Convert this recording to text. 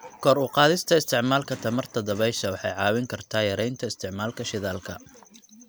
Kor u qaadista isticmaalka tamarta dabaysha waxay caawin kartaa yareynta isticmaalka shidaalka.